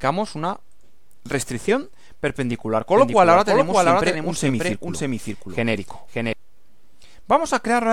Aplicamos una restricción perpendicular, con lo cual ahora tenemos siempre un semicírculo genérico. Vamos a crear